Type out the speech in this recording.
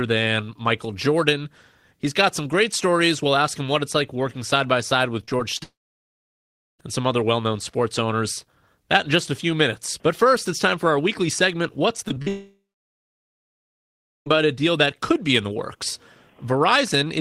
than Michael Jordan. He's got some great stories. We'll ask him what it's like working side by side with George and some other well known sports owners. That in just a few minutes. But first, it's time for our weekly segment What's the Big about a deal that could be in the works. Verizon is